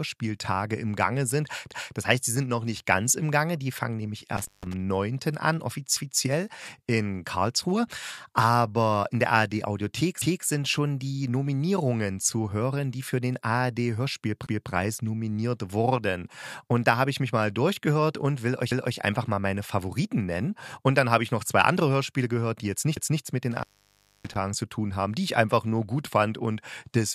ARD-Hörspieltage im Gange sind. Das heißt, sie sind noch nicht ganz im Gange. Die fangen nämlich am 9. an, offiziell in Karlsruhe. Aber in der ARD-Audiothek sind schon die Nominierungen zu hören, die für den ARD-Hörspielpreis nominiert wurden. Und da habe ich mich mal durchgehört gehört und will euch einfach mal meine Favoriten nennen. Und dann habe ich noch zwei andere Hörspiele gehört, die jetzt nichts mit den zu tun haben, die ich einfach nur gut fand und